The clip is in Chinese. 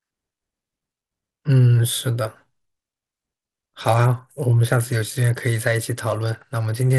嗯，是的，好啊，我们下次有时间可以在一起讨论。那我们今天